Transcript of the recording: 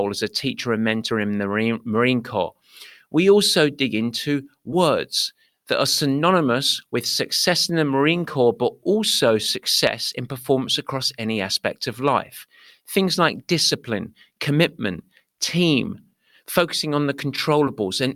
as a teacher and mentor in the Marine, Corps. We also dig into words that are synonymous with success in the Marine Corps, but also success in performance across any aspect of life. Things like discipline, commitment, team, focusing on the controllables and